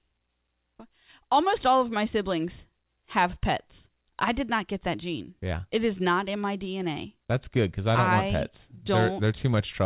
almost all of my siblings have pets. I did not get that gene. Yeah. It is not in my DNA. That's good because I don't I want pets. Don't they're, they're too much